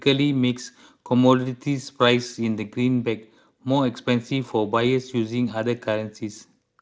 makes commodities priced in the greenback more expensive for buyers using other currencies